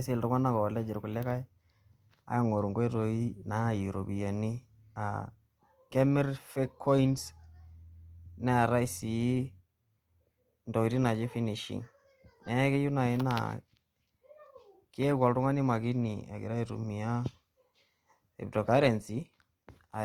si iltung'anak olej irkulikae, aing'oru nkoitoii naayie ropiyiani, kemir fake coins, neetae si intokiting naji finishing. Neeku keyieu nai naa keeku oltung'ani makini egira aitumia crypto currency ah